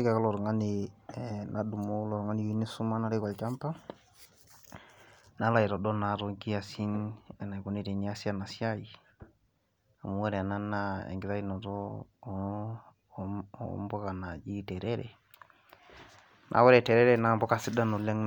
ake ilo tungani ,nadumu ilo tungani iyieu neisuma narik olchampa nalo aitodol naa toonkiasin enaikoni teneasi ena siai, amu ore ena naa enkitainoto ompuka naaji terere, naa ore terere naa mbuka